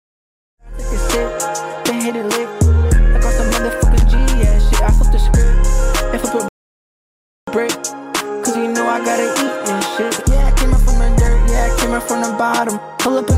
shit, I take a sip. from the bottom. Pull up in